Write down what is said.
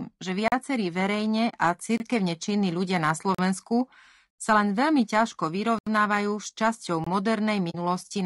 že viacerí verejne a cirkevne činní ľudia na Slovensku sa len veľmi ťažko vyrovnávajú s časťou modernej minulosti